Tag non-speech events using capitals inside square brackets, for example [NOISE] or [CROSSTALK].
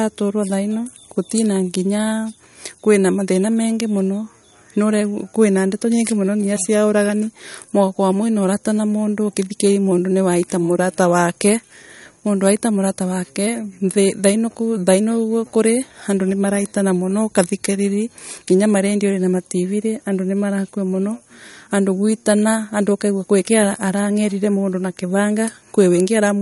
aratura thaino, gutina nginya, kwina mathira mengi muno muno nuure kwina ndeto nyingi muno muno nginya cia uragani. Mugakorwa mwina urata na mundu ukithikiriri mundu mwaita murata wake. Mundu ciita murata wake, thaino [HESITATION] thaino uguokuri, andu nimorariana muno ukathikiriri. Nginya marediori na mativiri, andu nimarakua muno, andu gwitana, andu ukegua kwike arangerire mundu na kivanga, gwike